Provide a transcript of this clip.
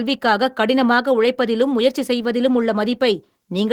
கல்விக்காக கடினமாக உழைப்பதிலும் முயற்சி செய்வதிலும் உள்ள மதிப்பை நீங்கள்